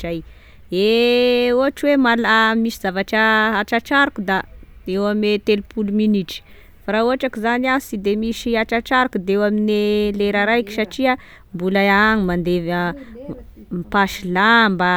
e ohatry hoe mala- misy zavatra a tratrariko da, de eo ame telopolo minitry, fa raha ohatraky zany an, sy de misy raha tratrariko dia eo amine lera raiky satria, mbola agny mandevy an, mipaso lamba,